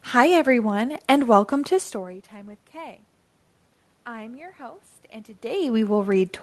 Hi, everyone, and welcome to Storytime with K. I'm your host, and today we will read